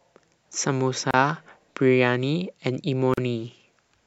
Samosa Biryani and Imoni